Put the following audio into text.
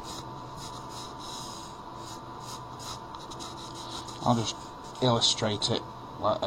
I'll just illustrate it like